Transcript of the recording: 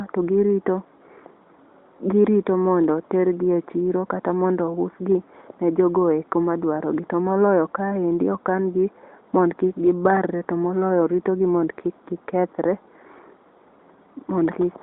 to girito girito mondo tergi e chiro kata mondo us gi ne jogo eko ma dwaro gi. To moloyo kaendi okan gi mond kik gibar re, to moloyo ritogi mond kik gikethre mond kik